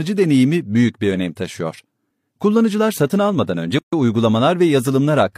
deneyimi büyük bir önem taşıyor. Kullanıcılar satın almadan önce uygulamalar ve yazılımlar